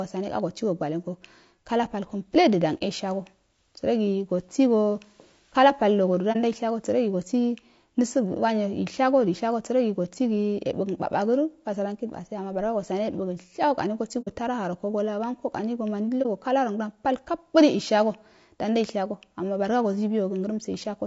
sameso sigo gwalenko kala pal ku plet dan eishago sa rogigo kala paldo godugornda shaso sarogi gobi nasabu e wanyo mago shago sarogi yebugan babado a sara nkii base sarogi bargo go bane yo yebigan ushago kandigo bigo taraharoko so labanko so mandi oga kalaro soo mando og kalaro pal kubdu ushago dandeilshago ama baraga gozibyo gan grornso shakeso